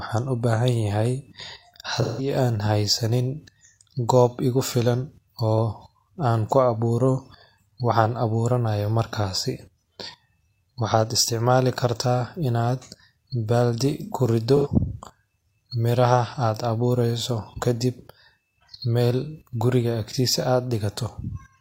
waxan ubahanyahay hadi an haysanin gob igufilan oo an ku abuuro waxa an aburanaya markasi waxad istacmali karta inad baldi kurido melaha ad abuureyso, kadib mel guriga aktisa ad digato.